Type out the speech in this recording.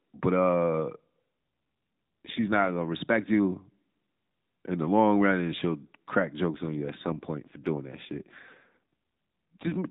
but uh she's not gonna respect you in the long run and she'll crack jokes on you at some point for doing that shit. Just